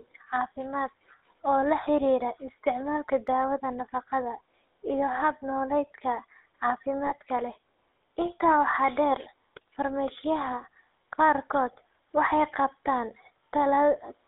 caafimaad oo la xiriira isticmaalka dawada, nafaqada, iyo hab nololeedka caafimaadka leh. Intaa waxaa dheer, farmashiyeyaasha qaarkood waxay qabtaan